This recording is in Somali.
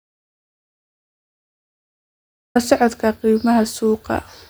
la socodka qiimaha suuqa.